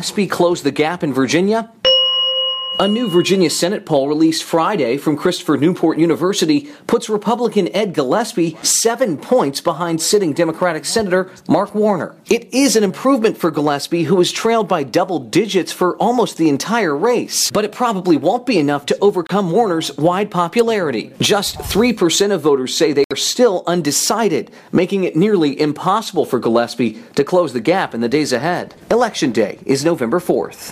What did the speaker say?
close the gap in Virginia? A new Virginia Senate poll released Friday from Christopher Newport University puts Republican Ed Gillespie seven points behind sitting Democratic Senator Mark Warner. It is an improvement for Gillespie, who was trailed by double digits for almost the entire race, but it probably won't be enough to overcome Warner's wide popularity. Just 3% of voters say they are still undecided, making it nearly impossible for Gillespie to close the gap in the days ahead. Election Day is November 4th.